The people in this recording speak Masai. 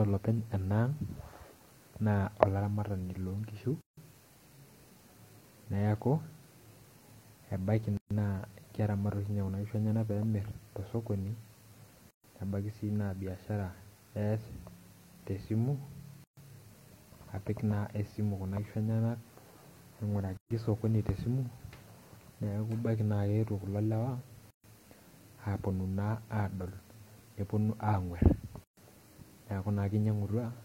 olopeny ena ang naa olaramatani lonkishu neeku ebaiki naa keramat oshi ninye kuna kishu enyenak peemirr tosokoni nebaki sii naa biashara ees tesimu apik naa esimu kuna kishu enyenak aing'uraki sokoni tesimu neeku ebaiki naa keetuo kulo lewa aponu naa aadol neponu ang'uerr neeku naa kinyiang'utua